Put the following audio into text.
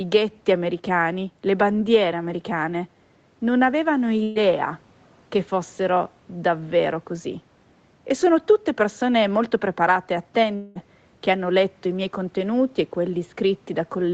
i ghetti americani, le bandiere americane. Non avevano idea che fossero davvero così. E sono tutte persone molto preparate e attente, che hanno letto i miei contenuti e quelli scritti da colleghe